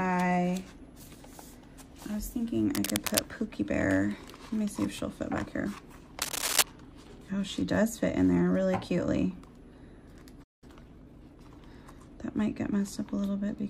I, I was thinking I could put Pookie Bear. Let me see if she'll fit back here. Oh, she does fit in there really cutely. That might get messed up a little bit